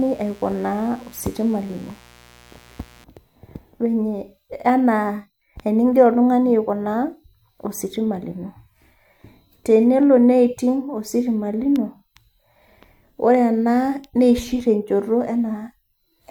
aikunaa ositima lino venye anaa eningira oltung'ani aikunaa ositima lino tenelo neuting ositima lino ore ena neishirr enchoto ena